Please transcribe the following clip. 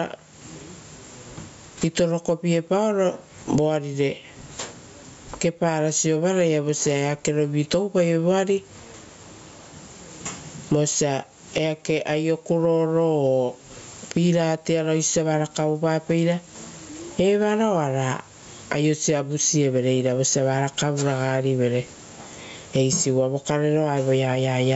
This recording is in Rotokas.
itorokopiepaoro voarire kepara siovaraia vosa eakerovi toupaive voari. Vosa eake aio kuroro o piratiara oisio osia vara kavupapeira, evara oara aiosia vusievere eira vosa vara kavuraga rivere eisi. Uva vokarero a evoea oeaia